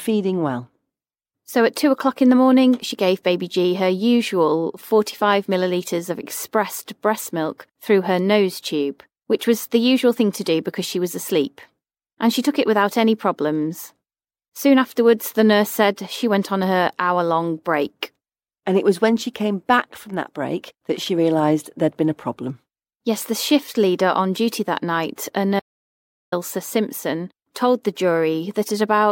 feeding well. So at two o'clock in the morning, she gave baby G her usual 45 millilitres of expressed breast milk through her nose tube, which was the usual thing to do because she was asleep and she took it without any problems. Soon afterwards, the nurse said she went on her hour long break. And it was when she came back from that break that she realised there'd been a problem. Yes, the shift leader on duty that night, a nurse Ailsa Simpson, told the jury that at about